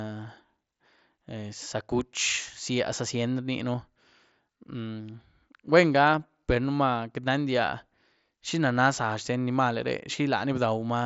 záha cuch, zía záha zyienty rniën gwuengá per'uma queity nandía xinána záha xten animaleh re, xilaní bdaumaa,